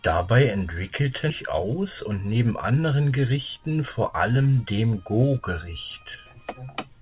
Dabei entwickelten sich aus und neben anderen Gerichten, vor allem dem Gogericht.